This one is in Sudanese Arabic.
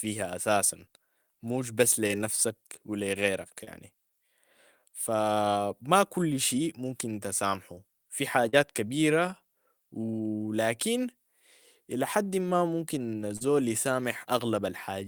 فيها أساسا موش بس لنفسك و لغيرك يعني، ف- ما كل شي ممكن تسامحو، في حاجات كبيرة و لكن إلى حد ما ممكن الزول يسامح أغلب الحاجات